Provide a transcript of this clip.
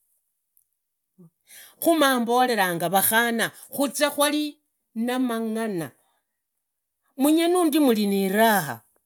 khamamboveranga vakhana khazee kwarii namangana, munye nundi muli nivahaa,